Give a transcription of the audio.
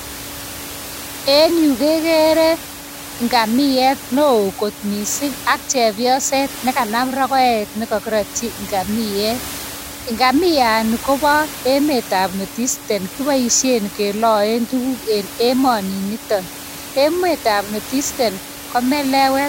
En yu kegere ngamiet neo kot mising ak chepioset ne kanam rogoet ne kagirotyi ngamiet. Ngamiani kobo emetab north easten kiboisien keloen tuguk en emoninitok. Emetab north eastern ko melewet